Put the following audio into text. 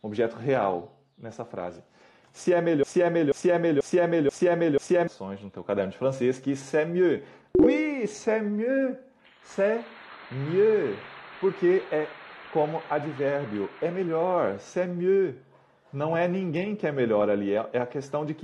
um objeto real nessa frase. Se é melhor, anotações, no teu caderno de francês, que c'est mieux. Oui, c'est mieux. C'est mieux. Porque é como advérbio. É melhor, c'est mieux. Não é ninguém que é melhor ali, é, é a questão de